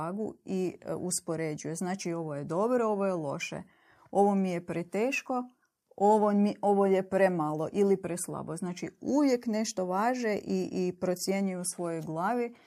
vagu i e, uspoređuje. Znači ovo je dobro, ovo je loše, ovo mi je preteško, ovo, mi, ovo je premalo ili preslabo. Znači uvijek nešto važe i, i u svojoj glavi